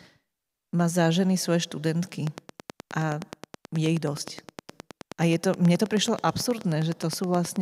má za ženy svoje študentky. A je ich dosť. A je to, mne to prišlo absurdné, že to sú vlastne,